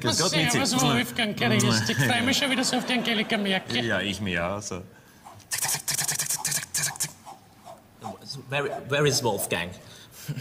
Gott, Mitzi. Servus, Wolfgang, Karistik. Ich freue mich schon wieder so auf die Angelika Merkel. Ja, ich mich auch. So. Where, where is Wolfgang?